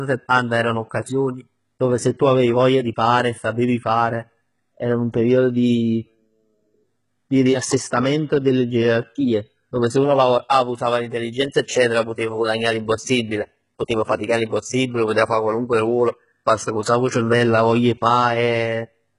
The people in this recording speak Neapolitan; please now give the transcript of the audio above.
settanta erano occasioni dove se tu avevi voglia di fare e sapevi fare, era un periodo di riassestamento delle gerarchie, dove se uno lavorava, usava l'intelligenza eccetera, poteva guadagnà l'impossibile. Putev faticà l'impossibile, putev fa qualunque ruolo, bast che usav 'o cervell e avoglia 'e fa e